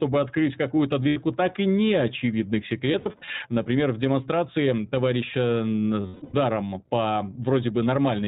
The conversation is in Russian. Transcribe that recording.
чтобы открыть какую-то дверку, так и неочевидных секретов. Например, в демонстрации товарища ударом по вроде бы нормальной